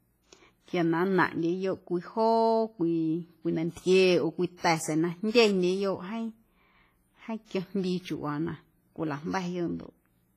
quia na nnaⁿꞌndyeyoꞌ cwii joo cwii cwii nantquie oo cwii ta̱ sa̱a̱ na jndyendyeyoꞌ jeeⁿ jeeⁿ quiojndyii chiuuwaa na cwilajnda̱yoꞌ ndoꞌ